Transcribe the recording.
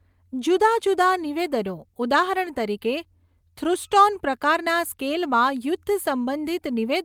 જુદાં જુદાં નિવેદનો, ઉદાહરણ તરીકે, થૃસ્ટોન પ્રકારના સ્કેલમાં યુદ્ધ સંબંધિત